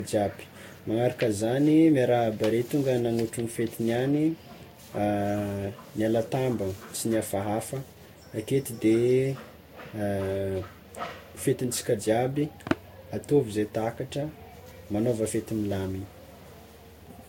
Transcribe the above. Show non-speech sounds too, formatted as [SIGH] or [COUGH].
jiaby, magnaraka zagny miarahaba are tonga nanontrony fety niany [HESITATION] niala tamba tsy nihafahafa aketo de [HESITATION] fetintsika jiaby ataovy ze takatra, manaova fety milamina.